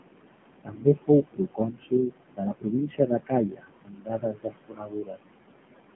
També fou Procònsol de la província d'Acaia en dades desconegudes.